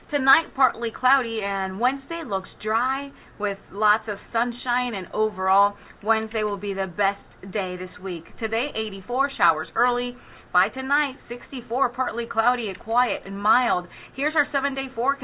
Tonight, partly cloudy, and Wednesday looks dry with lots of sunshine, and overall, Wednesday will be the best day this week. Today, 84 showers early. By tonight, 64, partly cloudy and quiet and mild. Here's our seven day